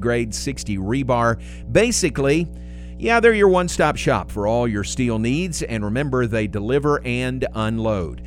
grade 60 rebar. Basically, yeah, they're your one stop shop for all your steel needs, and remember, they deliver and unload.